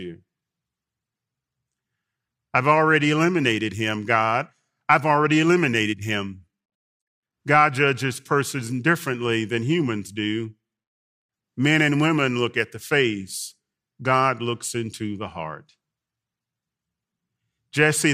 I've already eliminated him, God. I've already eliminated him. God judges persons differently than humans do. Men and women look at the face, God looks into the heart. Jesse